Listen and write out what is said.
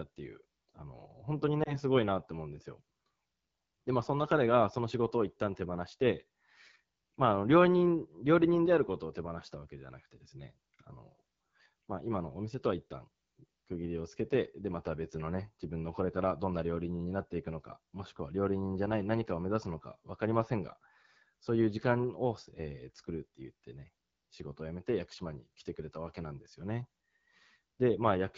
っていう、あの、本当にね、すごいなって思うんですよ。で、まあ、そんな彼がその仕事を一旦手放して、まあ、料理人、料理人であることを手放したわけじゃなくてですね、あの、まあ、今のお店とは一旦区切りをつけて、で、また別のね、自分のこれからどんな料理人になっていくのか、もしくは料理人じゃない何かを目指すのか分かりませんが、そういう時間を、えー、作るって言ってね、仕事を辞めて屋久島に来てくれたわけなんですよね。で、まあ、屋久